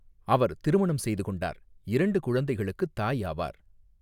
அவர் திருமணம் செய்துகொண்டார் இரண்டு குழந்தைகளுக்கு தாய் ஆவாா்.